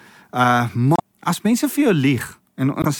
Uh as mense vir jou lieg en, en gaan